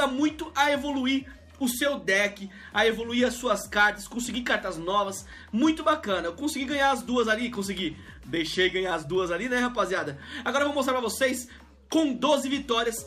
muito a evoluir o seu deck, a evoluir as suas cartas, conseguir cartas novas, muito bacana. Eu consegui ganhar as duas ali, consegui. Deixei ganhar as duas ali, né, rapaziada? Agora eu vou mostrar pra vocês com 12 vitórias.